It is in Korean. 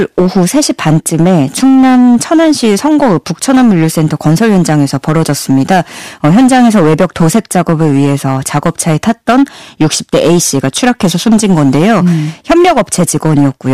오후 3시 반쯤에 충남 천안시 성거읍 북천안물류센터 건설 현장에서 벌어졌습니다. 어, 현장에서 외벽 도색 작업을 위해서 작업차에 탔던 60대 A씨가 추락해서 숨진 건데요. 음. 협력업체 직원이었고요.